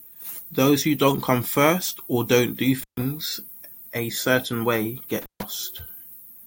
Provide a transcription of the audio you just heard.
Those who don't come first or don't do things a certain way get lost.